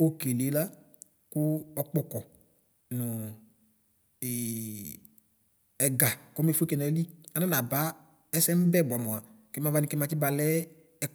okele la kʋ ɔkpɔkɔ nʋ ɛga kɔmefʋe kɛ nayili ananaba ɛsɛ mʋbɛ bʋa mʋa kɛmavan kɛmalɛ